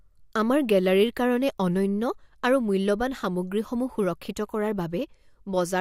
আমাৰ গেলাৰীৰ কাৰণে অনন্য আৰু মূল্যৱান সামগ্ৰীসমূহ সুৰক্ষিত কৰাৰ বাবে